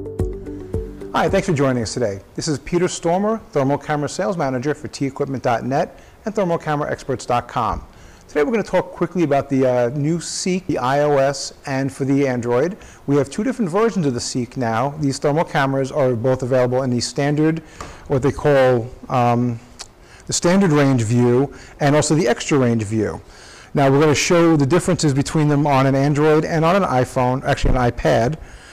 Hi, thanks for joining us today. This is Peter Stormer, Thermal Camera Sales Manager for tequipment.net and thermalcameraexperts.com. Today we're going to talk quickly about the uh, new Seek the iOS and for the Android. We have two different versions of the Seek now. These thermal cameras are both available in the standard, what they call um, the standard range view, and also the extra range view. Now we're going to show the differences between them on an Android and on an iPhone, actually an iPad